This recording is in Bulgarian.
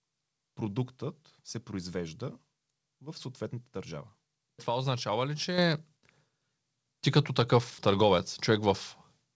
продуктът се произвежда в съответната държава. Това означава ли, че ти като такъв търговец, човек в